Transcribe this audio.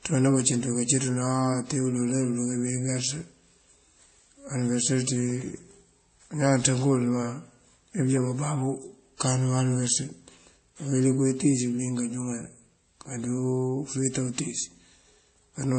kënţúuwana bancínţ ţël bunka cí ţuláa tee uloŋ uler bunduna garësër. Aniberëser ţí bañaan ţënkëyil má bënjoo bunjá bababú kanun aniberëser. Këweli inko intíis yun kanjúŋar, kandoo ufeta untíis kanonţa